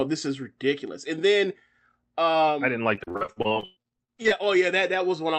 this is ridiculous. And then um, I didn't like the ref bump. Yeah, oh yeah, that that was when I